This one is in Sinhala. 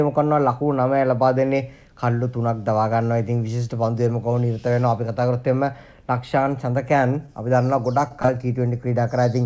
යමු කන්නවා ලකුණු නමය ලබා දෙන්නේ කල්ලු තුනක් දවා ගන්නවා. ඉතින් විශේෂිත පන්දුවේම කොහොම නිරත වෙනවා අපි කතා කරොත් එimhe ලක්ෂාන් චන්දකයන් අපි දන්නවා ගොඩක් කල් T20 ක්‍රීඩා කරා. ඉතින්